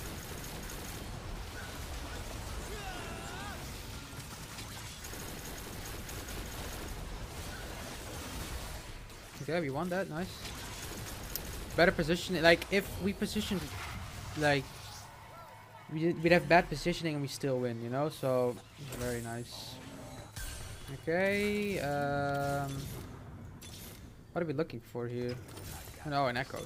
Okay, we won that. Nice. Better positioning. Like, if we positioned, like, we would have bad positioning and we still win, you know? So, very nice. Okay, um... What are we looking for here? Oh, no, an Ekko